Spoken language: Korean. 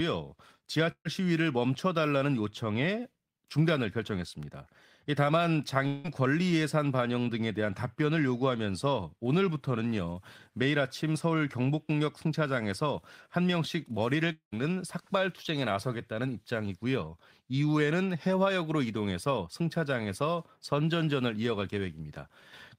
지하철 시위를 멈춰달라는 요청에 중단을 결정했습니다. 다만 장애인 권리 예산 반영 등에 대한 답변을 요구하면서 오늘부터는요 매일 아침 서울 경복궁역 승차장에서 한 명씩 머리를 깎는 삭발 투쟁에 나서겠다는 입장이고요 이후에는 해화역으로 이동해서 승차장에서 선전전을 이어갈 계획입니다.